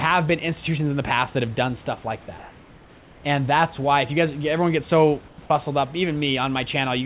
have been institutions in the past that have done stuff like that. And that's why if you guys everyone gets so fussed up, even me on my channel, you